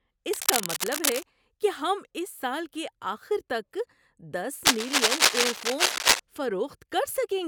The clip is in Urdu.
اس کا مطلب ہے کہ ہم اس سال کے آخر تک دس ملین ایئر فونز فروخت کر سکیں